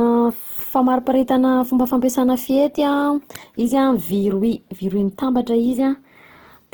Famariparitana fomba fampiasana fihety an izy an vy roy, vy roy mitambatra izy an,